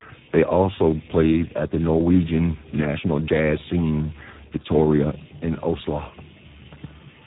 They also played at the Norwegian National Jazz Scene, Victoria, in Oslo.